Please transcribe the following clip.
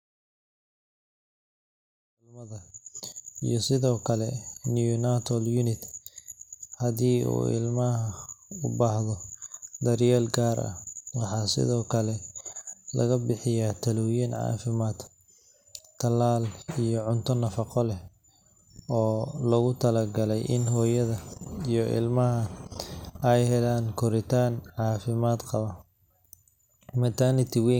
iyo ilmaha kadib dhalmada, iyo sidoo kale neonatal unit haddii uu ilmaha u baahdo daryeel gaar ah. Waxaa sidoo kale lagu bixiyaa talooyin caafimaad, talaal, iyo cunto nafaqo leh oo loogu talagalay in hooyada iyo ilmaha ay helaan koritaan caafimaad qaba. Maternity wings